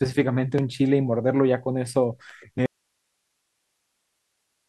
específicamente un chile y morderlo, ya con eso eh,